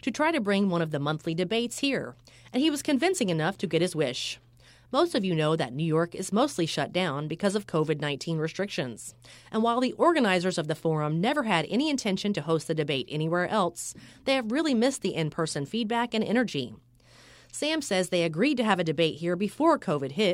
to try to bring one of the monthly debates here, and he was convincing enough to get his wish. Most of you know that New York is mostly shut down because of COVID 19 restrictions. And while the organizers of the forum never had any intention to host the debate anywhere else, they have really missed the in person feedback and energy. Sam says they agreed to have a debate here before COVID hit,